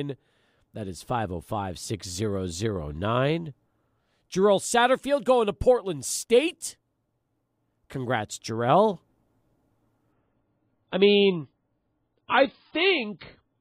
That is 505 6009. Jarrell Satterfield going to Portland State. Congrats, Jarrell. I mean, I think